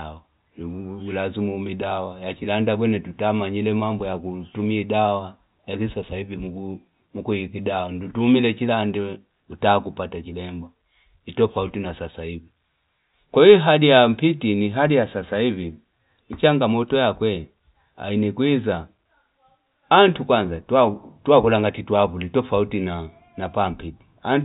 ilazima uume dawa yachilanda kwene tutamanyile mambo ya kutumia dawa lakini sasahivi mgumu tukwika dawa ndo tungile chilande utakupata chelema itofauti na sasa hiv kwahiyo hali ya mpiti ni hali ya sasa hiv ichangamoto yakwe ino ikwiza antu kwanza ewakola ngati twavula tofauti na pampiti